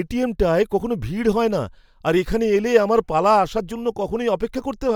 ATM টায় কখনও ভিড় হয় না আর এখানে এলে আমার পালা আসার জন্য কখনোই অপেক্ষা করতে